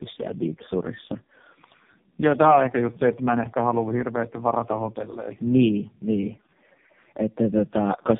siellä Big Surissa. Joo, tämä on ehkä just se, että mä en ehkä halua hirveästi varata hotelleja. Niin, niin. Että tota, koska